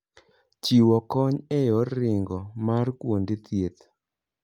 Chiwo konyo eyor ringo maar kuonde thieth.